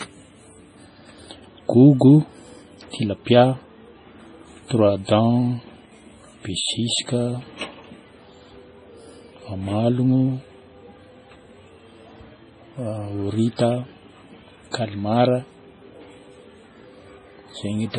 Gogo, tilapia, trois dent, besisika, amalogno, horita, calmar. Zegny edy